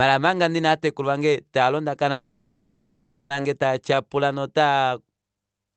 maala omanga ndina ovatekulu vange taalondakanange taatyapula notaa